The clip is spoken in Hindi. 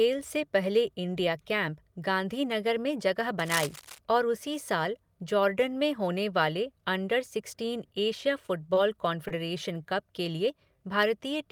खेल से पहले इंडिया कैंप, गांधीनगर में जगह बनाई, और उसी साल, जॉर्डन में होने वाले under sixteen Asia football confederation cup के लिए, भारतीय